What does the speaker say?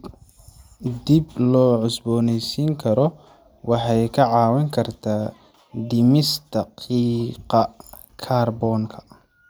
dib loo cusbooneysiin karo waxay ka caawin kartaa dhimista qiiqa kaarboon-da.